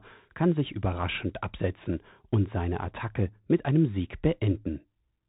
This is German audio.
kann sich überraschend absetzen und seine Attacke mit einem Sieg beenden.